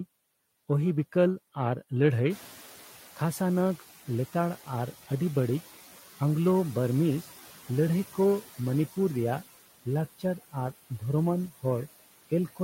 ᱚᱦᱤᱵᱤᱠᱚᱞ ᱟᱨ ᱞᱟᱹᱲᱦᱟᱹᱭ, ᱠᱷᱟᱥᱟᱱᱟᱜ ᱞᱮᱛᱟᱲ ᱟᱨ ᱟᱹᱰᱤ ᱵᱟᱹᱲᱤᱡ ᱟᱝᱞᱳᱼᱵᱟᱨᱢᱤᱡ ᱞᱟᱹᱲᱦᱟᱹᱭ ᱠᱚ ᱢᱚᱱᱤᱯᱩᱨ ᱨᱮᱭᱟᱜ ᱞᱟᱠᱪᱟᱨ ᱟᱨ ᱫᱷᱚᱨᱚᱢᱟᱱ ᱦᱚᱲᱼᱮᱞ